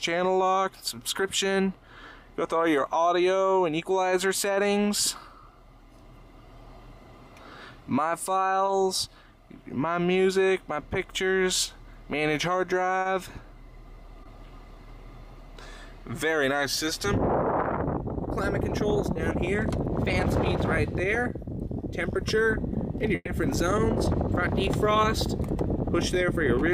channel lock, subscription. Go through all your audio and equalizer settings my files, my music, my pictures, manage hard drive. Very nice system. Climate controls down here, fan speeds right there, temperature, in your different zones. Front defrost, push there for your rear